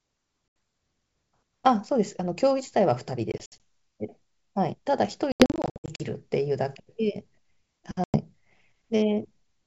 あ、そうです、あの競技自体は2人です。はい、ただ一人でもできるっていうだけで、はい、で